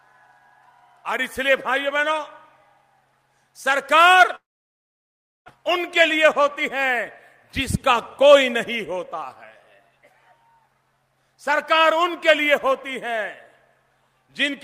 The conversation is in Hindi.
और इसलिए भाइयों बहनों सरकार उनके लिए होती है जिसका कोई नहीं होता है सरकार उनके लिए होती है जिनके